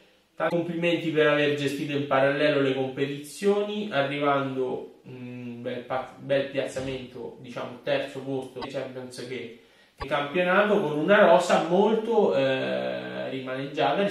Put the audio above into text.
tanti complimenti per aver gestito in parallelo le competizioni, arrivando un mm, bel, bel, piazzamento, diciamo terzo posto in Champions che, che campionato, con una rosa molto eh, rimaneggiata